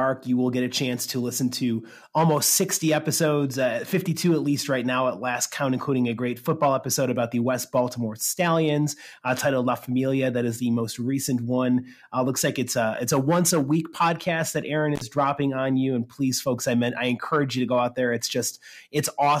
Dark, you will get a chance to listen to almost 60 episodes, uh, 52 at least right now at last count, including a great football episode about the West Baltimore Stallions uh, titled La Familia. That is the most recent one. Uh, looks like it's a, it's a once a week podcast that Aaron is dropping on you. And please, folks, I meant I encourage you to go out there. It's just, it's